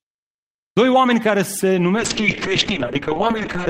Doi oameni care se numesc ei creștini, adică oameni